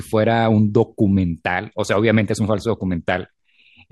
fuera un documental, o sea, obviamente es un falso documental,